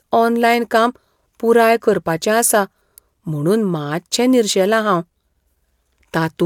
Online काम पुराय करपाचें आसा म्हुणून मातशें निरशेलां हांव. तातूंत